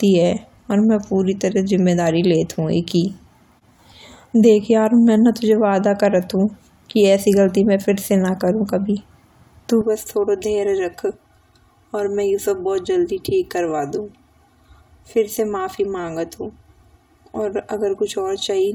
है और मैं पूरी तरह जिम्मेदारी लेत हूँ एकी। देख यार मैं ना तुझे वादा करत हूँ कि ऐसी गलती मैं फिर से ना करूँ कभी। तू बस थोड़ो धैर्य रख। और मैं ई सब बहुत जल्दी ठीक करवा दू। फिर से माफ़ी माँगत हूँ और अगर कुछ और चाहिये